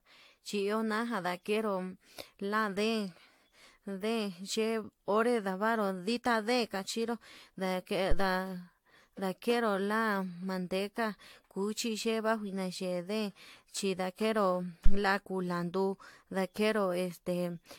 chiuna ndakero lan nden ndenya onre ndavaru dita ne'e dikachinru ndakeru la'a manteca cuchi na dakuino ye'e deen chindakero la culandu ndakeru este